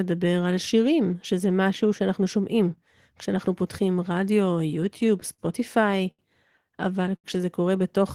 לדבר על שירים, שזה משהו שאנחנו שומעים, כשאנחנו פותחים רדיו, יוטיוב, ספוטיפיי, אבל כשזה קורה בתוך